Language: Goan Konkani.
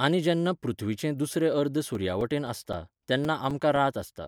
आनी जेन्ना पृथ्वीचें दुसरें अर्द सुर्यावटेन आसता, तेन्ना आमकां रात आसता.